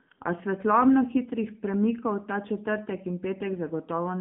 A svetlobno hitrih premikov ta četrtek in petek zagotovo